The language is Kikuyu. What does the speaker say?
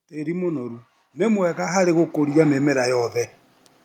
Tĩri mũnoru ni mwega harĩ gũkũria mĩmera yothe.